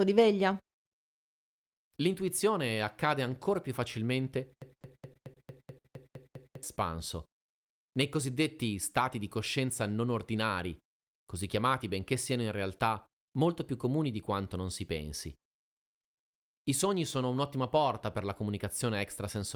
di veglia? L'intuizione accade ancora più facilmente espanso nei cosiddetti stati di coscienza non ordinari, così chiamati benché siano in realtà molto più comuni di quanto non si pensi. I sogni sono un'ottima porta per la comunicazione extrasensoriale